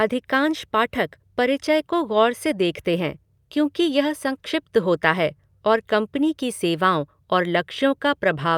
अधिकांश पाठक परिचय को गौर से देखते हैं, क्योंकि यह संक्षिप्त होता है और कंपनी की सेवाओं और लक्ष्यों का